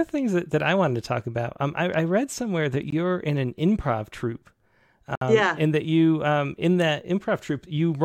of the things that, that I wanted to talk about, um, I, I, read somewhere that you're in an improv troupe. Um, yeah. And that you, um, in that improv troupe, you